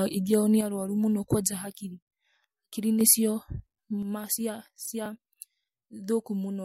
aingĩ ao nĩ arwaru mũno kwanja hakiri, hakiri nĩ cio ma cia cia thũku mũno